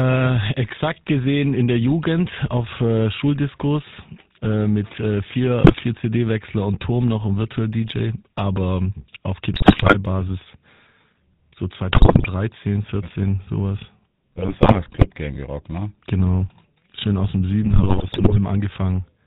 Äh, exakt gesehen in der Jugend auf äh, Schuldiskos äh, mit äh, vier, vier CD-Wechsler und Turm noch und Virtual DJ, aber auf Kids to Fly Basis so 2013, 14, sowas. Das ist auch das Club Game gerockt, ne? Genau. Schön aus dem Süden heraus in Ulm angefangen.